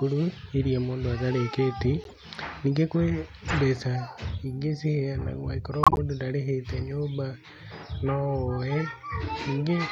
thukuru iria mũndũ atarĩkĩtie, ningĩ kwĩ mbeca ingĩ ciheanagwo angĩkorwo mũndũ ndarĩhĩte nyũmba no woe. Ningĩ